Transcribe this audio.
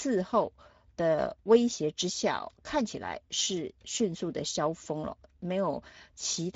伺候的威胁之下，看起来是迅速的消风了，没有其